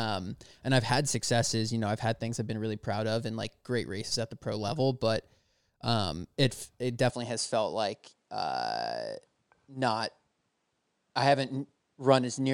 Um, and I've had successes, you know, I've had things I've been really proud of, and like great races at the pro level, but um, it it definitely has felt like uh, not. I haven't run as